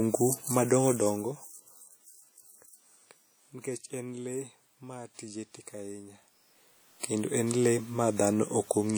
bungu madongodongo nkech en lee ma tije tek ahinya kendo en lee ma dhano okong'iyogo.